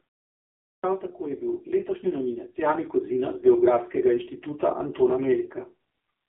Prav tako je bil letošnji novinec Jani Kozina z Geografskega inštituta Antona Melika.